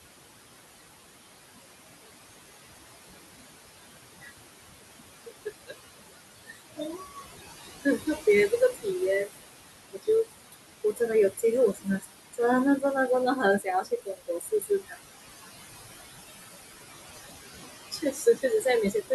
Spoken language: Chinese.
哦，很特别这个体验，我就我真的有机会，我真的真的真的真的很想要去中国试试看。确实确实，现在免签，对